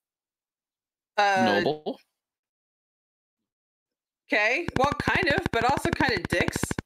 Uh, Noble? Okay. Well, kind of, but also kind of dicks. Yeah.